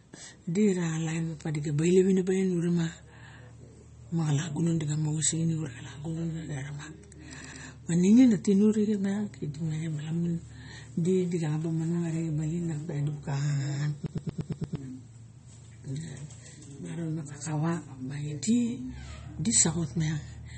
idi na lain opa diga ba ilep baling urema ma xa la gunon diga ma oxising auna maningin tunu rixe miang mu lamun di dixa ba manong arixe baling iak ma ara axan miaang kawa ma idi disaxot miang